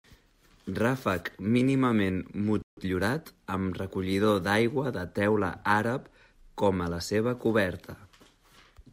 Ràfec mínimament motllurat amb recollidor d'aigua de teula àrab, com a la seva coberta.